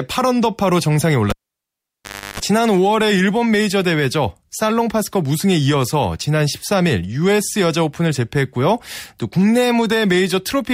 8언더파로 정상에 지난 5월에 일본 메이저 대회죠. 살롱 파스컵 우승에 이어서 지난 13일 US 여자 오픈을 제패했고요. 또 국내 무대 메이저 트로피까지